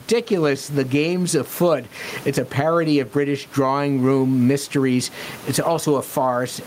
ridiculous The Games Afoot. It's a parody of British drawing room mysteries. It's also a farce,